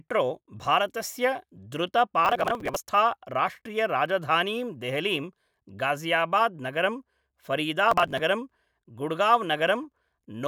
भारतस्य द्रुतपारगमनव्यवस्था राष्ट्रियराजधानीं देहलीं, गाजियाबाद् नगरं, फ़रीदाबाद् नगरं, गुड़गाव् नगरं,